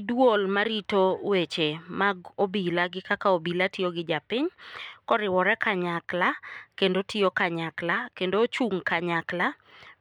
duol marito weche mag obila gi kaka obila tiyo gi japiny, koriwore kanyakla kendo tiyo kanyakla kendo ochung' kanyakla